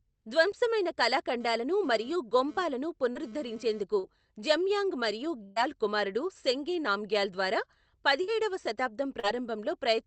ధ్వంసమైన కళాఖండాలను మరియు గొంపాలను పునరుద్ధరించేందుకు జమ్యాంగ్ మరియు గ్యాల్ కుమారుడు సెంగే నామ్గ్యాల్ ద్వారా పదిహేడవ శతాబ్దం ప్రారంభంలో